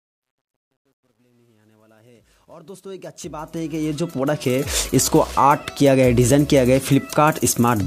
आप रिटर्न कर सकते हो कोई प्रॉब्लम नहीं आने वाला है और दोस्तों एक अच्छी बात है कि ये जो प्रोडक्ट है इसको आर्ट किया गया डिज़ाइन किया गया फ्लिपकार्ट स्मार्ट